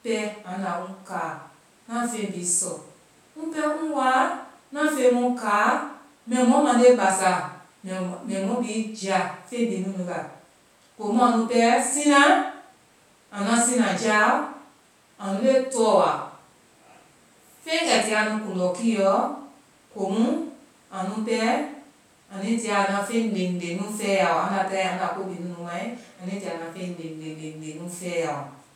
pɛ anda ŋ ka, na feŋ bi sɔ. Ŋ pɛ ŋ wa na feŋmu ka, mɛ mɔ mande basa. Mɛ- mɛ mɔ bi jia feŋ bi nunu la. Komu anu pɛ siŋna, anua siŋnaja, anu be tɔwa. Pɛŋ a tia anu kuŋdɔkiiɛɔ komu anu pɛ anui tia anua feŋ leŋ leŋ nu fɛ ya ɔ. Anda taae, anda ko bi nunu mae, nui tia anua feŋ leŋ leŋ leŋ nu fɛ ya ɔ.